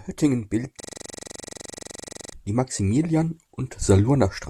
Hötting bildet die Maximilian- und Salurner